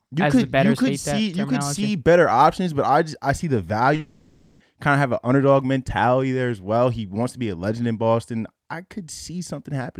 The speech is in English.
You could you could see you could see better options, but I just I see the value Kind of have an underdog mentality there as well. He wants to be a legend in Boston. I could see something happening